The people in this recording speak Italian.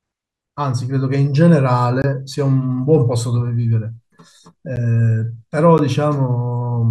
anzi, credo che in generale sia un buon posto dove vivere. Eh, però, diciamo,